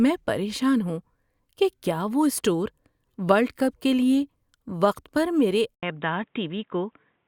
میں پریشان ہوں کہ کیا وہ اسٹور ورلڈ کپ کے لیے وقت پر میرے عیب دار ٹی وی کو